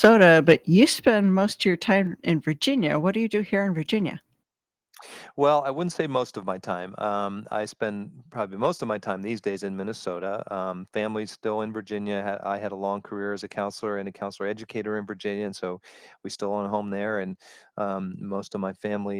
Minnesota, but you spend most of your time in Virginia. What do you do here in Virginia? Well, I wouldn't say most of my time. Um, I spend probably most of my time these days in Minnesota. Um, family's still in Virginia. I had a long career as a counselor and a counselor educator in Virginia, and so we still own a home there. And um, most of my family